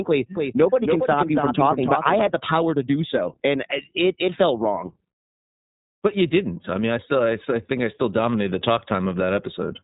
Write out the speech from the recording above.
frankly, nobody can stop you from talking. But I had the power to do so, and it it felt wrong. But you didn't. I mean, I still, I, I think I still dominated the talk time of that episode.